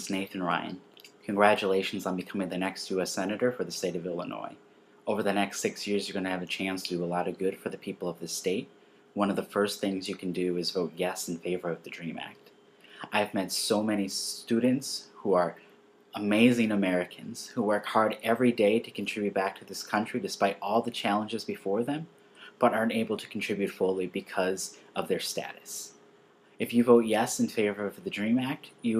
is Nathan Ryan. Congratulations on becoming the next U.S. Senator for the state of Illinois. Over the next six years, you're going to have a chance to do a lot of good for the people of this state. One of the first things you can do is vote yes in favor of the DREAM Act. I've met so many students who are amazing Americans who work hard every day to contribute back to this country despite all the challenges before them, but aren't able to contribute fully because of their status. If you vote yes in favor of the DREAM Act, you